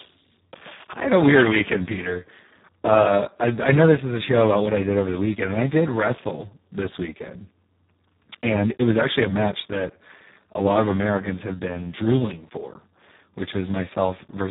I had a weird weekend, Peter. Uh, I, I know this is a show about what I did over the weekend, and I did wrestle this weekend. And it was actually a match that a lot of Americans have been drooling for, which was myself versus